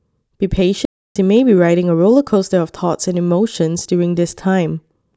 be patient he may be riding a roller coaster of thoughts and emotions during this time